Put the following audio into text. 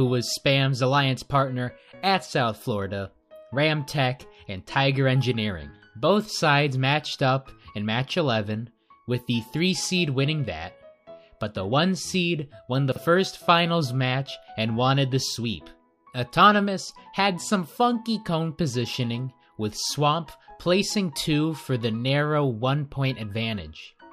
was Spam's alliance partner at South Florida, Ram Tech, and Tiger Engineering. Both sides matched up in match 11, with the 3 seed winning that, but the 1 seed won the first finals match and wanted the sweep. Autonomous had some funky cone positioning, with Swamp placing 2 for the narrow 1 point advantage.